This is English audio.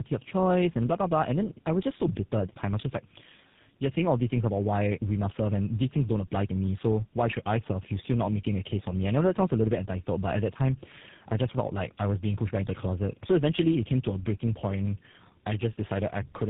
of choice and blah, blah, blah. And then I was just so bitter at the time. I was just like, you're saying all these things about why we must serve and these things don't apply to me. So why should I serve? You're still not making a case for me. And I know that sounds a little bit entitled, but at that time, I just felt like I was being pushed back into the closet. So eventually it came to a breaking point. I just decided I couldn't